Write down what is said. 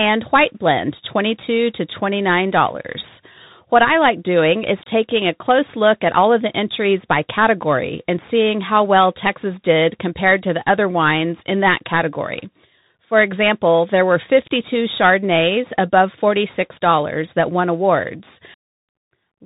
and white blend, $22 to $29. What I like doing is taking a close look at all of the entries by category and seeing how well Texas did compared to the other wines in that category. For example, there were 52 Chardonnays above $46 that won awards.